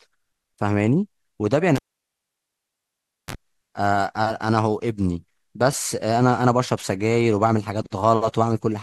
فاهماني وده بينعكس آه آه، انا هو ابني بس انا انا بشرب سجاير وبعمل حاجات غلط وبعمل كل